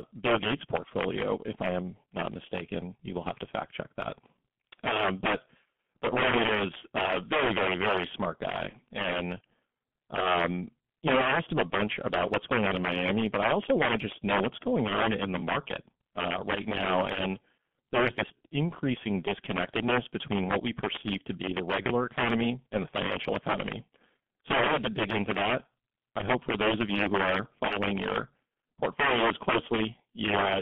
Bill Gates' portfolio. If I am not mistaken, you will have to fact check that. Um, but but Rohan is a very, very, very smart guy. And, um, you know, I asked him a bunch about what's going on in Miami, but I also want to just know what's going on in the market uh, right now. And there is this increasing disconnectedness between what we perceive to be the regular economy and the financial economy. So I wanted to dig into that. I hope for those of you who are following your portfolios closely, you uh,